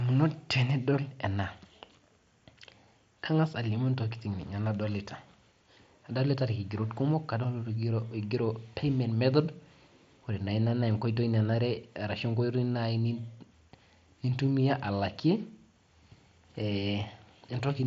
indamunot tenidol ena kangasa alimu ntokitin nadolita adolita irkigerot kumok oigero timing method ore na ina na enkoitoi nanar ashu enkoitoi nintumia alakie entoki